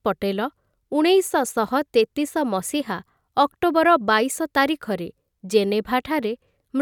ପଟେଲ ଉଣେଇଶଶହ ତେତିଶ ମସିହା ଅକ୍ଟୋବର ବାଇଶ ତାରିଖରେ ଜେନେଭାଠାରେ